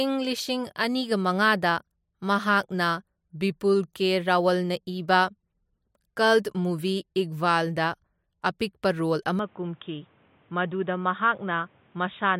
ꯏꯪ ꯂꯤꯁꯤꯡ ꯑꯅꯤꯒ ꯃꯉꯥꯗ ꯃꯍꯥꯛꯅ ꯕꯤꯄꯨꯜ ꯀꯦ ꯔꯥꯋꯜꯅ ꯏꯕ ꯀꯜꯠ ꯃꯨꯚꯤ ꯏꯛꯕꯥꯜꯗ ꯑꯄꯤꯛꯄ ꯔꯣꯜ ꯑꯃ ꯀꯨꯝꯈꯤ, ꯃꯗꯨꯗ ꯃꯍꯥꯛꯅ ꯃꯁꯥꯅ